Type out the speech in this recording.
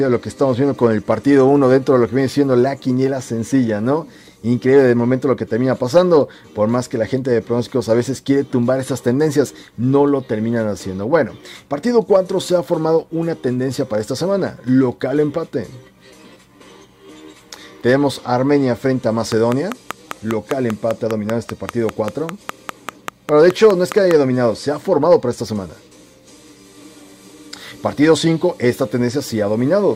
a lo que estamos viendo con el partido 1 dentro de lo que viene siendo la quiniela sencilla, ¿no? Increíble de momento lo que termina pasando. Por más que la gente de pronósticos a veces quiere tumbar esas tendencias, no lo terminan haciendo. Bueno, partido 4 se ha formado una tendencia para esta semana. Local empate. Tenemos Armenia frente a Macedonia local empate ha dominado este partido 4. Bueno, de hecho, no es que haya dominado, se ha formado para esta semana. Partido 5, esta tendencia sí ha dominado.